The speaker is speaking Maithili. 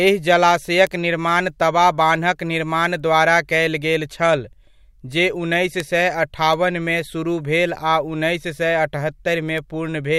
एहि जलाशयक निर्माण तवा बान्हक निर्माण द्वारा कयल गेल छल, जे उन्नैस सए अठाबनमे सुरुह भेल आ उन्नैस सए अठत्तरिमे पूर्ण